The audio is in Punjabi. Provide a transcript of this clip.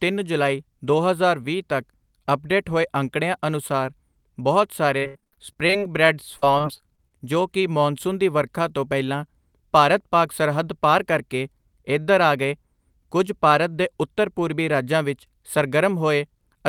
ਤਿੰਨ ਜੁਲਾਈ, ਦੋ ਹਜ਼ਾਰ ਵੀਹ ਤੱਕ ਅੱਪਡੇਟ ਹੋਏ ਅੰਕੜਿਆਂ ਅਨੁਸਾਰ ਬਹੁਤ ਸਾਰੇ ਸਪਰਿੰਗ ਬ੍ਰੈੱਡ ਸਵਾਰਮਜ਼, ਜੋ ਕੀ ਮੌਨਸੂਨ ਦੀ ਵਰਖਾ ਤੋਂ ਪਹਿਲਾਂ ਭਾਰਤ ਪਾਕ ਸਰਹੱਦ ਪਾਰ ਕਰਕੇ ਏਧਰ ਆ ਗਏ, ਕੁੱਝ ਭਾਰਤ ਦੇ ਉੱਤਰ ਪੂਰਬੀ ਰਾਜਾਂ ਵਿੱਚ ਸਰਗਰਮ ਹੋਏ